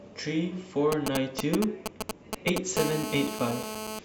three four nine two eight seven eight five